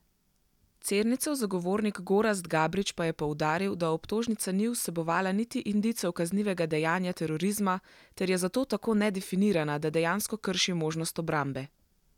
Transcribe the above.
Cernicev zagovornik Gorazd Gabrič pa je poudaril, da obtožnica ni vsebovala niti indicev kaznivega dejanja terorizma ter je zato tako nedefinirana, da dejansko krši možnost obrambe.